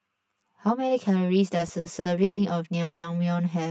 how many calories does a serving of Naengmyeon have